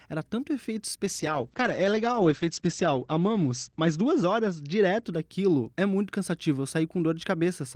Era tanto efeito especial. Cara, é legal o efeito especial, amamos, mas duas horas direto daquilo é muito cansativo. Eu saí com dor de cabeça,